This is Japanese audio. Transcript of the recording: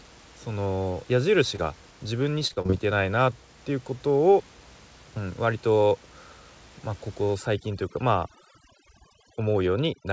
その矢印が自分にしか向いてないなっていうことを、うん、割と、まあ、ここ最近というかまあ思うようになり